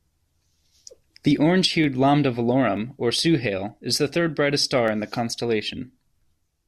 The orange-hued Lambda Velorum, or Suhail, is the third-brightest star in the constellation.